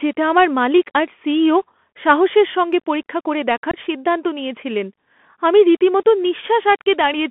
যেটা আমার মালিক আর সিইও সাহসের সঙ্গে পরীক্ষা করে দেখার সিদ্ধান্ত নিয়েছিলেন। আমি রীতিমতো নিঃশ্বাস আটকে